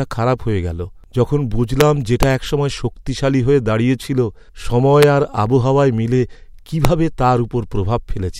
খারাপ হয়ে গেল যখন বুঝলাম যেটা এক সময় শক্তিশালী হয়ে দাঁড়িয়ে ছিল; সময় আর আবহাওয়া মিলে কীভাবে তার ওপর প্রভাব ফেলেছে!